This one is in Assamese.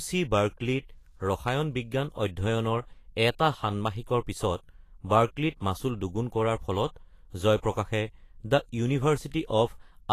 ইউচি বাৰ্কলেত ৰসায়ন বিজ্ঞান অধ্যয়নৰ এটা ষান্মাষিকৰ পিছত বাৰ্কলেত মাচুল দুগুণ কৰাৰ ফলত জয়প্ৰকাশে দ্য ইউনিভাৰ্চিটি অৱ